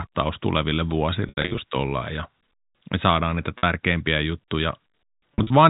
kattaus tuleville vuosille just ollaan ja me saadaan niitä tärkeimpiä juttuja. Mutta